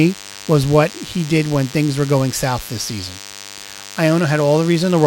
was what he did when things were going south this season. Iona had all the reason in the